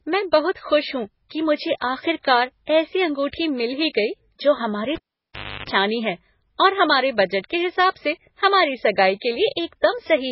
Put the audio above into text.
मैं बहुत खुश हूँ कि मुझे आख़िरकार ऐसी अंगूठी मिल ही गई जो हमारे निशानी है और हमारे बजट के हिसाब से हमारी सगाई के लिए एकदम सही